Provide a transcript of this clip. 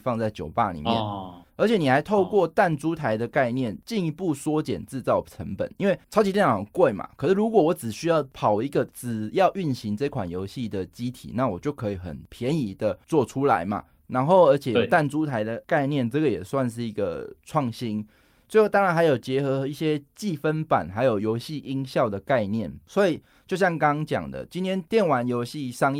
放在酒吧里面，而且你还透过弹珠台的概念进一步缩减制造成本。因为超级电脑贵嘛，可是如果我只需要跑一个只要运行这款游戏的机体，那我就可以很便宜的做出来嘛。然后，而且弹珠台的概念，这个也算是一个创新。最后，当然还有结合一些计分板，还有游戏音效的概念。所以，就像刚刚讲的，今天电玩游戏商